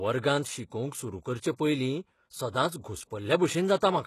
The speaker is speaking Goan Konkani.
वर्गांत शिकोवंक सुरू करचे पयलीं सदांच घुसपल्लेभशेन जाता म्हाका.